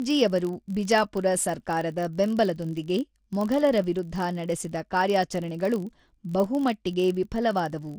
ಶಾಹಜಿಯವರು ಬಿಜಾಪುರ ಸರ್ಕಾರದ ಬೆಂಬಲದೊಂದಿಗೆ ಮೊಘಲರ ವಿರುದ್ಧ ನಡೆಸಿದ ಕಾರ್ಯಾಚರಣೆಗಳು ಬಹುಮಟ್ಟಿಗೆ ವಿಫಲವಾದವು.